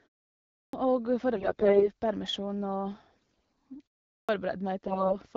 Og foreløpig jeg er i permisjon og forbereder meg til å